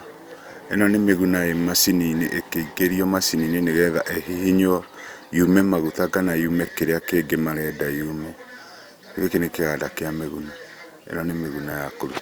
ĩno nĩ mĩguna ĩ macini-inĩ, ĩkĩingĩrio macini-inĩ nĩgetha ĩ hihinyũo yume maguta kana yume kĩrĩa kĩngĩ marenda yume. Gĩkĩ nĩ kĩganda kĩa mĩguna, ĩno nĩ mĩguna ya kũruta